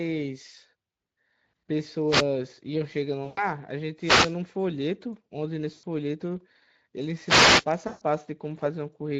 mais pessoas iam chegando lá, a gente ia dando um folheto, onde nesse folheto ele ensinava passo passo de como fazer um currículo